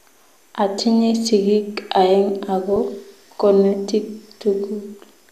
Atinye sigiik aeng ago konetik tugul